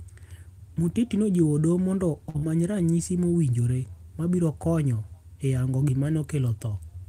Muteti nojiwo doho mondo omanyo ranyisi mowinjore mabiro konyo e yango gima nokelo tho.